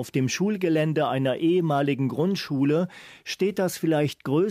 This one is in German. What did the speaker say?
auf dem Schulgelände einer ehemaligen Grundschule, steht das vielleicht größte